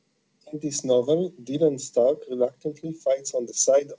In this novel Dylan Stark reluctantly fights on the side